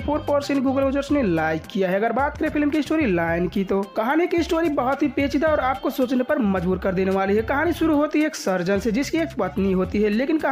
four percent Google users ने like किया है अगर बात करें फिल्म की स्टोरी लाइन की तो कहानी की स्टोरी बहुत ही पेचीदा और आपको सोचने पर मजबूर कर देने वाली है कहानी शुरू होती है एक सर्जन से जिसकी एक पत्नी होती है लेकिन कहानी